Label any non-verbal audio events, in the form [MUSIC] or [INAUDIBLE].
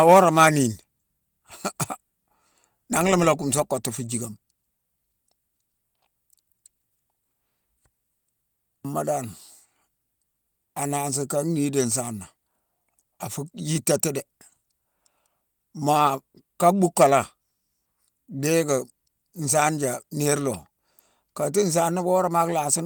wora man aniini [LAUGHS] nangh la mu la kumsa kottu fu jickama. Woma dan, anansi ka nii di nsaana, a fu yiitati dé. Ma ka bhuukala, dhiiki nsaane yé niir lo. Katung nsaana worama a lhaasini